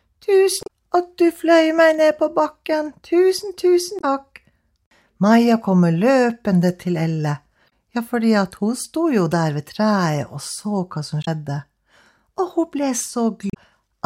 Tusen at du fløy meg ned på bakken, tusen, tusen takk. Maja kommer løpende til Elle, ja, fordi at hun sto jo der ved treet og så hva som skjedde, og hun ble så